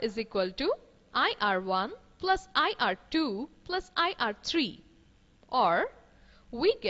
is equal to IR1 plus IR2 plus IR3 or we